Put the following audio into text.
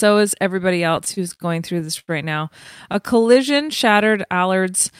so is everybody else who's going through this right now. A collision shattered Allard's